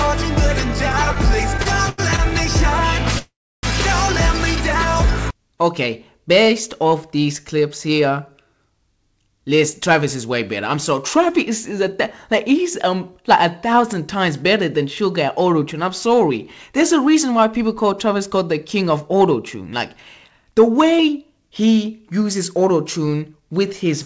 커진 그림자. Please don't let me shine, don't let me down. Okay. Based off these clips here, Liz Travis is way better. I'm sorry, Travis is, a th- like he's um like a thousand times better than Suga Auto Tune. I'm sorry. There's a reason why people call Travis called the king of Auto Tune. Like the way he uses Auto Tune with his